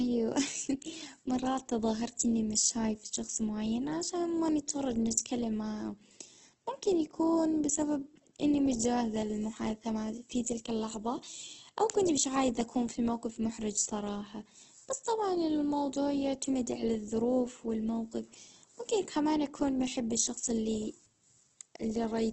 ايه صارلى هالبا مرات اه خاصة اه إذا كنت مش في مود إني